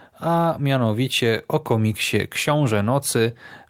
a mianowicie o komiksie Książę Nocy,